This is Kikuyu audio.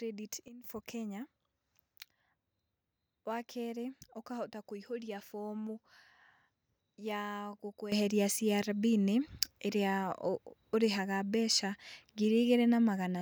Creditinfo Kenya. Wakerĩ, ũkahota kũihũria bomu ya gũkweheria CRB-inĩ ĩrĩa ũrĩhaga mbeca ngiri igĩrĩ na magana